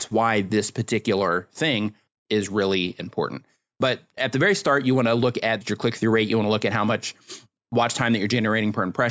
why this particular thing is really important. But at the very start, you want to look at your click through rate. You want to look at how much watch time that you're generating per impression.